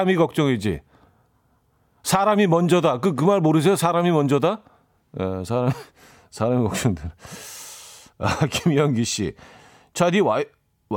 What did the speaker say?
걱정이지. 사람이 먼저다. 그, 그 말 모르세요? 사람이 먼저다? 예, 사람, 사람이 걱정돼. 아, 김영기 씨. 자디 와이,